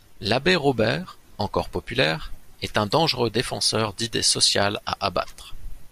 L'abbé Robert, encore populaire, est un dangereux défenseur d'idées sociales à abattre.